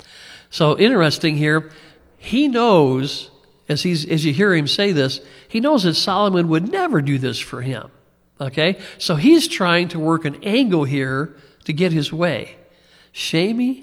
So interesting here, he knows as he's as you hear him say this, he knows that Solomon would never do this for him. Okay? So he's trying to work an angle here to get his way. Shamey,